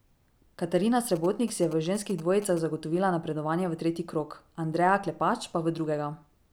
Katarina Srebotnik si je v ženskih dvojicah zagotovila napredovanje v tretji krog, Andreja Klepač pa v drugega.